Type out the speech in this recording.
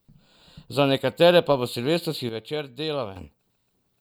Za nekatere pa bo silvestrski večer deloven.